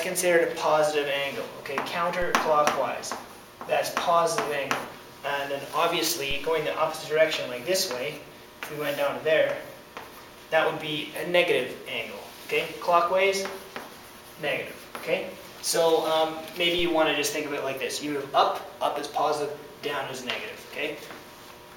considered a positive angle, okay? Counterclockwise, that's positive angle. And then obviously, going the opposite direction like this way, if we went down to there, that would be a negative angle, okay? Clockwise, negative, okay? So um, maybe you want to just think of it like this. You move up, up is positive, down is negative, okay?